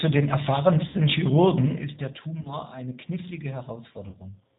für den erfahrensten Chirurgen ist der Tumor eine knifflige Herausforderung.